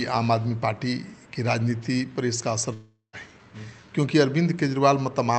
आम आदमी पार्टी की राजनीति पर इसका असर ही क्योंकि अरविंद केजरीवाल मतलब